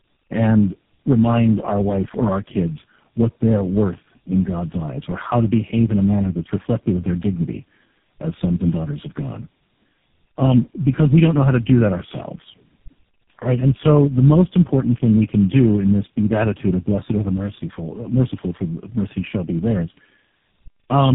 and remind our wife or our kids what they're worth in God's eyes or how to behave in a manner that's reflective of their dignity as sons and daughters of God. Um, because we don't know how to do that ourselves. Right. And so the most important thing we can do in this beatitude of blessed are the merciful, merciful for the mercy shall be theirs, um,